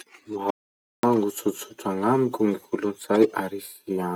Mba volagno tsotsotra gn'amiko hoe gny kolotsay a Russie agny?